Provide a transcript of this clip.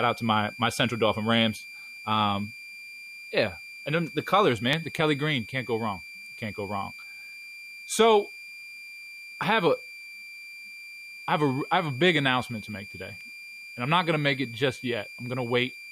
out to my my Central Dauphin Rams. Um, yeah, and then the colors, man, the Kelly green can't go wrong. Can't go wrong. So I have a I have a I have a big announcement to make today, and I'm not going to make it just yet. I'm going to wait